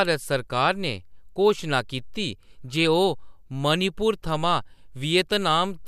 भारत सरकार ने घोशना कीती जे ओह्‌‌ मणिपुर थमां वियतनाम